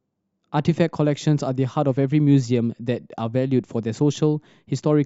artefact collections are the heart of every museum that are valued for their social historical